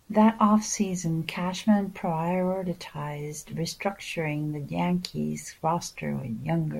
That offseason, Cashman prioritized restructuring the Yankees roster with younger